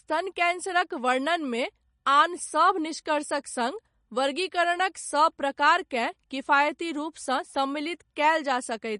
स्तन कैंसरक वर्णनमे आन सभ निष्कर्षक सङ्ग वर्गीकरणक सभ प्रकारकेँ किफायती रूपसँ सम्मिलित कयल जा सकैत